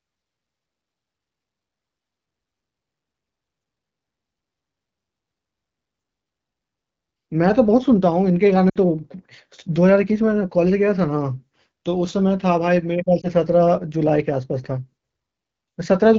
मैं तो बहुत सुनता हूँ इनके गाने तो 2021 में कॉलेज गया था ना तो उस समय था भाई मेरे ख्याल से सत्रह जुलाई के आसपास था सत्रह